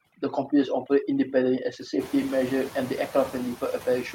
the computers operate independently as a safety measure and the aircraft can deploy a parachute